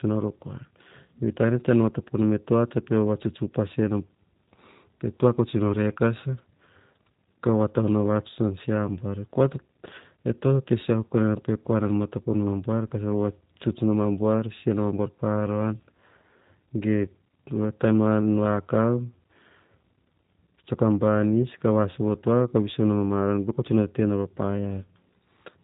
tsunaro kua. Vei tatene tsan pe vavatuts upas enom pe tua ko tsino rekasa ko vavatona o vavatuts nan se abuak. Eh tua to te sisio ena pe kua nan mamatopo nom abuar. Kavavatuts nom abuar sesenom abuar pa aran ge o taim no an vakav. Tsiako a banis ka vasovon tua ka viviso nor a ran peor. Kor tsino tete nor pas paia ar.